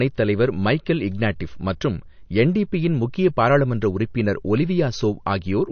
துணைத் தலைவர் Michael Ignatieff மற்றும் என்டிபிஇன் முக்கிய பாராளுமன்ற உறுப்பினர் ஒலிவியா சோவ் ஆகியோர்